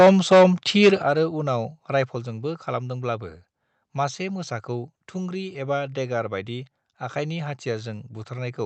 सम सम थिर आरो उनाव राइफलजोंबो खालामदोंब्लाबो, मासे मोसाखौ थुंग्रि एबा देगार बायदि आखायनि हाथियारजों बुथारनायखौ